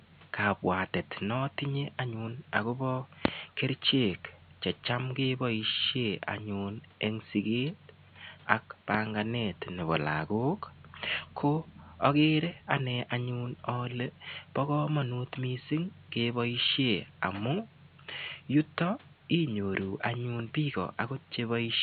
kabwatet notinye anyun akobo kerchek checham keboishe anyun eng siket ak bangaet nebo lakok ko akere ane anyun ale bo komonut mising keboishe amu yuto inyoru anyun biko akot cheboishe